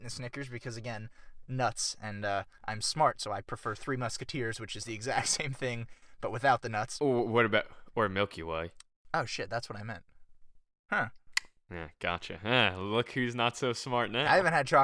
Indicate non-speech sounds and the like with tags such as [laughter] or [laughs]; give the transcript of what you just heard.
a Snickers because again, nuts, and uh, I'm smart, so I prefer Three Musketeers, which is the [laughs] exact same thing but without the nuts. Or what about or Milky Way? Oh shit, that's what I meant. Huh. Yeah, gotcha. Ah, look who's not so smart now. I haven't had